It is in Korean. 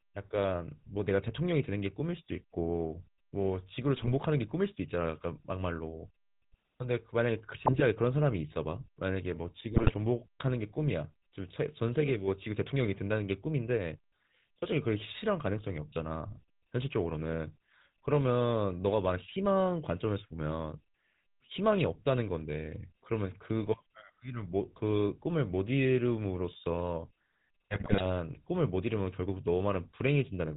약간 뭐 내가 대통령이 되는 게 꿈일 수도 있고, 뭐 지구를 정복하는 게 꿈일 수도 있잖아, 약간 막말로. 근데 그 만약에 그 진지하게 그런 사람이 있어봐. 만약에 뭐 지구를 정복하는 게 꿈이야. 지금 최- 전 세계 뭐 지구 대통령이 된다는 게 꿈인데, 솔직히 그게 실현 가능성이 없잖아. 현실적으로는. 그러면 너가 말한 희망 관점에서 보면 희망이 없다는 건데 그러면 그거 그 일을 못, 그 꿈을 못 이룸으로써 약간 꿈을 못 이루면 결국 너 말은 불행해진다는